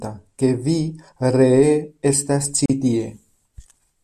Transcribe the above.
ke vi ree estas ĉi tie.